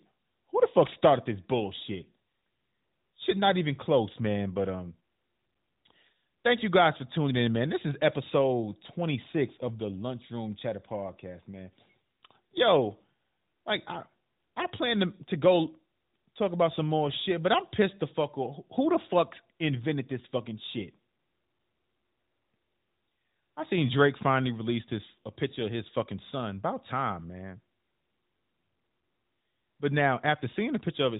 Who the fuck started this bullshit? Shit, not even close, man. But um, thank you guys for tuning in, man. This is episode 26 of the Lunchroom Chatter Podcast, man. Yo, like I I plan to, to go talk about some more shit, but I'm pissed the fuck off. Who the fuck invented this fucking shit? I seen Drake finally released his a picture of his fucking son. About time, man. But now, after seeing the picture of his